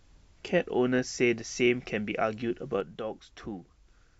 cat owners say the same can be argued about dogs too